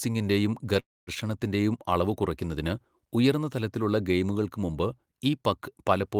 ബൗൻസിങിൻ്റേയും ഘർഷണത്തിൻ്റേയും അളവ് കുറയ്ക്കുന്നതിന് ഉയർന്ന തലത്തിലുള്ള ഗെയിമുകൾക്ക് മുമ്പ് ഈ പക്ക് പലപ്പോഴും